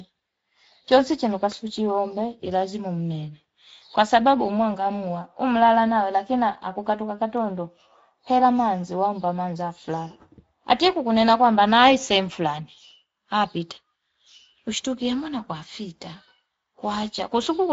shirikianicheusi chenukasiku chiome ni lazima mnene kwasabau mwangamua umlala nawe katoka katondo hela manzi wamba manza fulani atikunena kwamba nawai sehemu fulani apita ushtukie mwana kwa fitaa kwaacha kusu